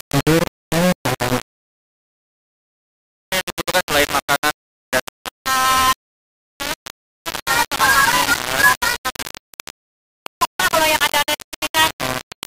tidur hanya seadanya. Yang dibutuhkan selain makanan dan obat-obatan, seperti tolak angin lah, alat tolak angin, ya. angin. Mungkin popok lah kalau yang ada-ada di sini kan. Oh